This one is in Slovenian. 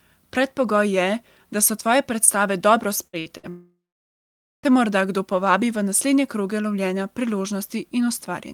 Predpogoj je, da so tvoje predstave dobro sprejete, te morda kdo povabi v naslednje kroge lovljenja priložnosti in ustvarjanja.